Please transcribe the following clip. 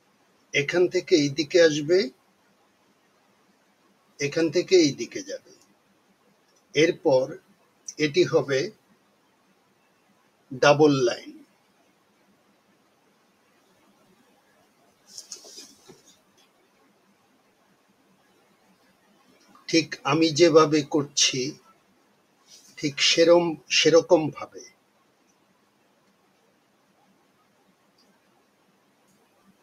এখান থেকে এই দিকে আসবে এখান থেকে এই দিকে যাবে এরপর এটি হবে ডাবল লাইন ঠিক আমি যেভাবে করছি ঠিক সেরম সেরকমভাবে